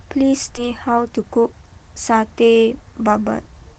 please tell me how to cook Satay Babat